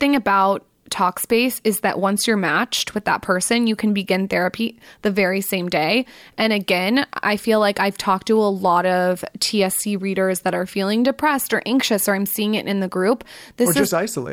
thing about Talkspace is that once you're matched with that person, you can begin therapy the very same day. And again, I feel like I've talked to a lot of TSC readers that are feeling depressed or anxious, or I'm seeing it in the group. This or is, just isolated.